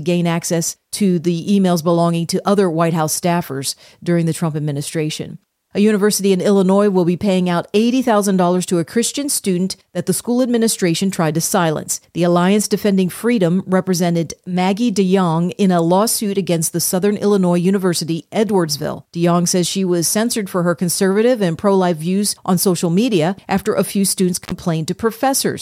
gain access to the emails belonging to other White House staffers during the Trump administration. A university in Illinois will be paying out $80,000 to a Christian student that the school administration tried to silence. The Alliance Defending Freedom represented Maggie DeJong in a lawsuit against the Southern Illinois University Edwardsville. DeJong says she was censored for her conservative and pro life views on social media after a few students complained to professors.